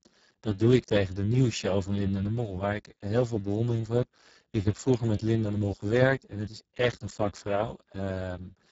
dat doe ik tegen de nieuwe show van Linda de Mol, waar ik heel veel bewondering voor heb. Ik heb vroeger met Linda de Mol gewerkt en het is echt een vakvrouw. Um,